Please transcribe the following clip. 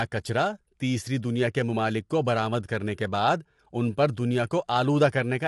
کچرا تیسری دنیا کے ممالک کو برآمد کرنے کے بعد ان پر دنیا کو آلودہ کرنے کا